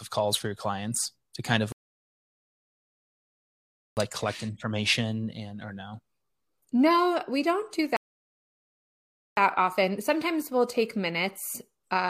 of calls for your clients to kind of like collect information and or no? No, we don't do that often. Sometimes we'll take minutes um,